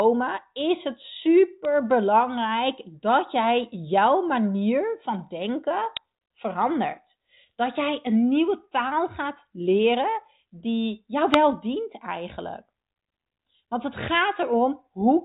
is het super belangrijk dat jij jouw manier van denken verandert. Dat jij een nieuwe taal gaat leren die jou wel dient eigenlijk. Want het gaat erom, hoe